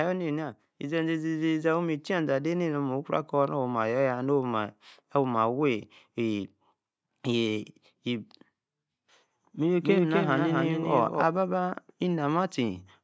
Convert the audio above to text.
ayor nenaa. zeze-izízaa. oh-mi. tíaza-ade-neno. mokro. akor-no. maa-ayor-yaa. no-maa. wi-ee iwi-kem. ahaa. ni-ni hoow. ababa. ena-maa-tee